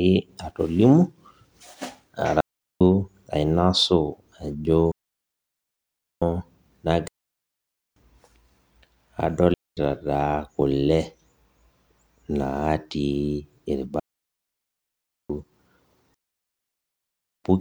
atolimu arashu ainasu ajo nagira adolita naa kule natii irbaketi sapukin